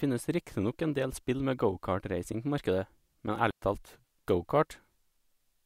finnes riktig nok endel spill med go-cart-racing på markedet, men talt - go-cart?